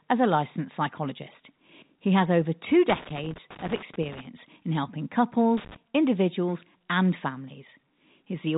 as a licensed psychologist. He has over two decades of experience in helping couples, individuals, and families. He's the